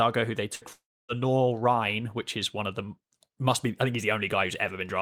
Dugger, who they took from Lenoir-Rhyne, which is one of the must be, I think he's the only guy who's ever been